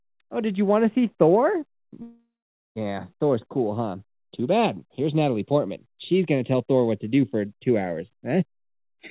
oh, did you want to see Thor? Yeah, Thor's cool, huh? Too bad. Here's Natalie Portman. She's going to tell Thor what to do for two hours. Eh?